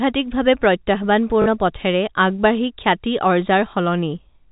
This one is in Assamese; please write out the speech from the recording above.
সাংঘাটিকভাৱে প্ৰত্যাহ্বানপূৰ্ণ পথেৰে আগবাঢ়ি খ্যাতি অৰ্জাৰ সলনি